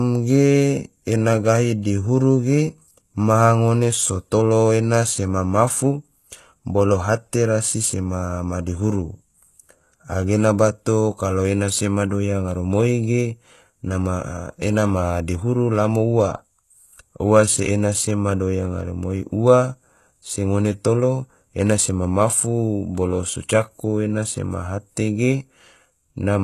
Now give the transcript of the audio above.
ge ena gahi diburu ge, maha ngone so tolo ena sema mafu bolo hate rasi sema madihuru, a gena bato kalo ena se madoya ngaramoi ge ena ma madihuru lamo ua, ua se ena se madoya ngaramoi ua se ngone tolo ena sema mafu bolo sojako ena sema hate ge ena